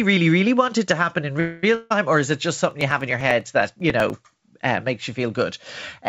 really, really want it to happen in real time, or is it just something you have in your head that, you know, uh, makes you feel good.